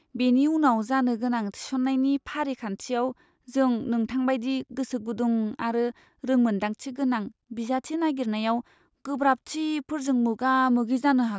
बेनि उनाव जानो गोनां थिसननायनि फारिखान्थियाव जों नोंथांबायदि गोसोगुदुं आरो रोंमोनदांथि गोनां बिजाथि नागिरनायाव गोब्राबथिफोरजों मोगा मोगि जानो